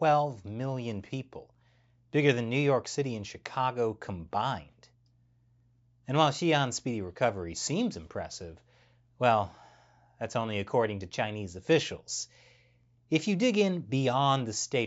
12 million people, bigger than New York City and Chicago combined. And while Xi'an's speedy recovery seems impressive, well, that's only according to Chinese officials. If you dig in beyond the state